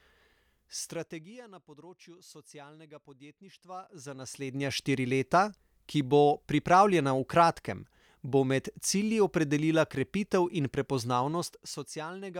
Strategija na področju socialnega podjetništva za naslednja štiri leta, ki bo pripravljena v kratkem, bo med cilji opredelila krepitev in prepoznavnost socialnega